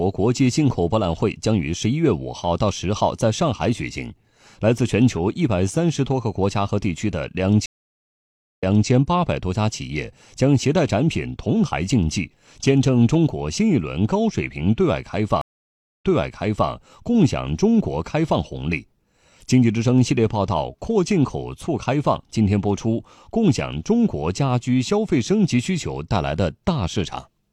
国际进口博览会，将于十一月五号到十号在上海举行。来自全球一百三十多个国家和地区的两千八百多家企业将携带展品同台竞技，见证中国新一轮高水平对外开放，共享中国开放红利。经济之声系列报道《扩进口促开放》今天播出，共享中国家居消费升级需求带来的大市场。